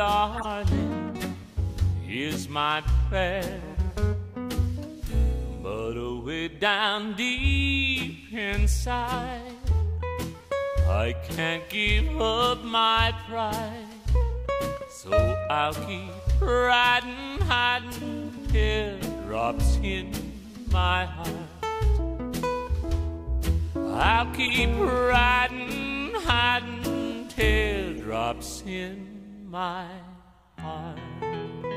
darling, is my prayer. But away oh, down deep inside, I can't give up my pride. So I'll keep riding, hiding teardrops in my heart. I'll keep riding, hiding teardrops in my heart.